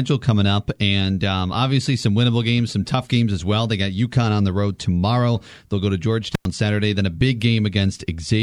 coming up, and um, obviously some winnable games, some tough games as well. They got UConn on the road tomorrow. They'll go to Georgetown Saturday, then a big game against